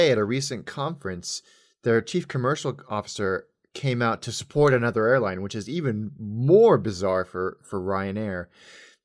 at a recent conference their chief commercial officer came out to support another airline which is even more bizarre for for ryanair